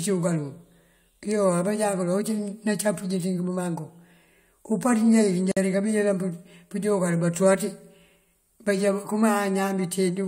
bëkël bun yoo. Abajá kël ocí nancepënjink bëmangú umpaţ ngá jandika biyëlan pënjá bëkël banţúwa ţí. Bajá bankëma ñaan binţinjí